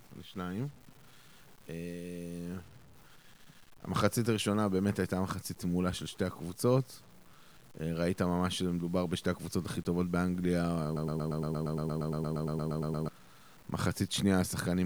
לשניים. אה, המחצית הראשונה באמת הייתה מחצית מעולה של שתי הקבוצות. אה, ראית ממש שמדובר בשתי הקבוצות הכי טובות באנגליה, מחצית שנייה השחקנים